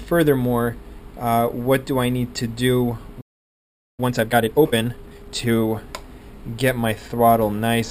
furthermore, uh, what do I need to do once I've got it open to get my throttle nice